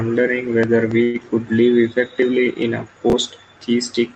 wondering whether we could live effectively in a post-theistic